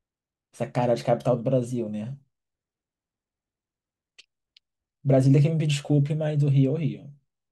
essa cara de capital do Brasil, né? Brasília que me desculpe, mas o Rio é o Rio.